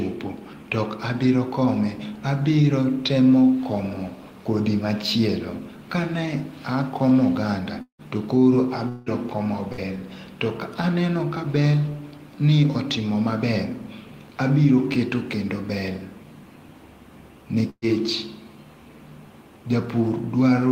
tokabiro kome, abirotemo komo kodhi machielo. Ka ne akomo oganda, to koro abiro komo bel. To ka aneno ka bel ni itimo maber, abiro keto kendo bel. Nikech japur dwaro